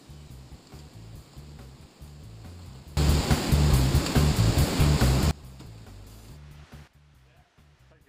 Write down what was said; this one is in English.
Yeah, I